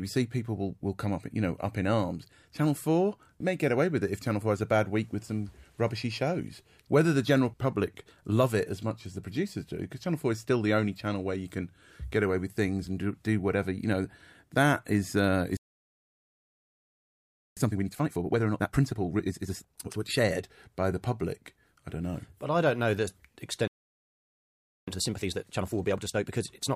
BBC, people will, will come up, you know, up in arms. Channel 4 may get away with it if Channel 4 has a bad week with some rubbishy shows. Whether the general public love it as much as the producers do, because Channel 4 is still the only channel where you can get away with things and do, do whatever, you know, that is uh, is something we need to fight for. But whether or not that principle is, is a, what's the word, shared by the public, I don't know. But I don't know the extent of the sympathies that Channel 4 will be able to stoke because it's not